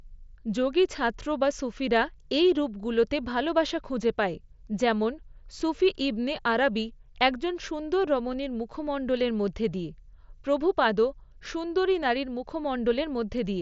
যোগী ছাত্র বা সুফিরা এই রূপগুলোতে ভালোবাসা খুঁজে পায়। যেমন সূফী ইবনে আরাবী একজন সুন্দরী রমণীর মুখমণ্ডলের মধ্য দিয়ে। প্রভুপাদঃ সুন্দরী নারীর মুখমণ্ডলের মধ্য দিয়ে।